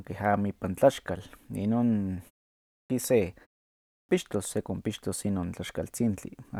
keh amo ipan tlaxkal, inon se- sekonpixtos, sekonpixtos inon tlaxkaltzintli,